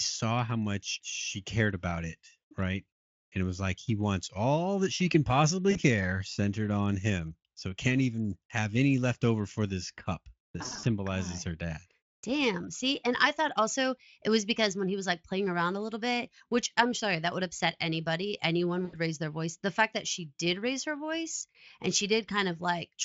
saw how much she cared about it, right? and it was like he wants all that she can possibly care centered on him. So it can't even have any left over for this cup that oh, symbolizes God. her dad. Damn. See, and I thought also it was because when he was like playing around a little bit, which I'm sorry, that would upset anybody. Anyone raise their voice. The fact that she did raise her voice and she did kind of like